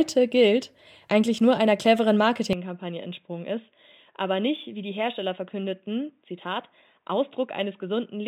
heute gilt, eigentlich nur einer cleveren Marketingkampagne entsprungen ist, aber nicht, wie die Hersteller verkündeten, Zitat, Ausdruck eines gesunden